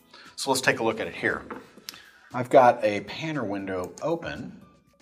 So let's take a look at it here. I've got a panner window open,